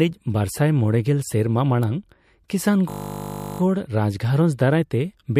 ᱵᱟᱨᱥᱟᱭ ᱢᱚᱲᱮᱜᱮᱞ ᱥᱮᱨᱢᱟ ᱢᱟᱲᱟᱝ ᱠᱤᱥᱟᱱᱜᱚᱲ ᱨᱟᱡᱽ ᱜᱷᱟᱨᱚᱸᱡᱽ ᱫᱟᱨᱟᱭᱛᱮ